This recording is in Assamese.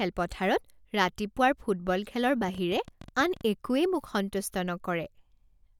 খেলপথাৰত ৰাতিপুৱাৰ ফুটবল খেলৰ বাহিৰে আন একোৱেই মোক সন্তুষ্ট নকৰে।